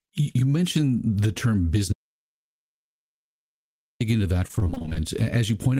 You mentioned the term business dig into that for a moment. As you point